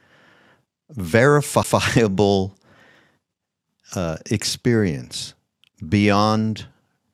verifiable uh, experience beyond